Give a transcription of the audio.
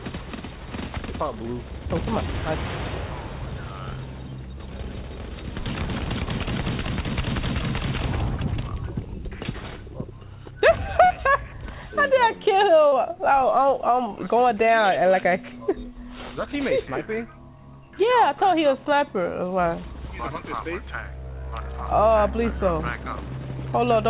not blue. Oh, come on. I How did I kill him? Oh, oh, I'm going down and like I. Is that teammate sniping? Yeah, I thought he was a sniper. Oh, I believe so. Hold on,